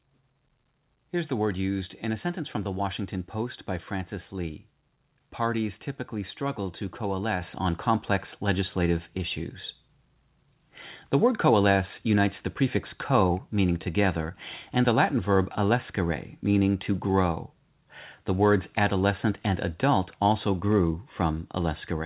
Here's the word used in a sentence from the Washington Post by Frances Lee. Parties typically struggle to coalesce on complex legislative issues. The word coalesce unites the prefix co, meaning together, and the Latin verb alescere, meaning to grow. The words adolescent and adult also grew from alescere.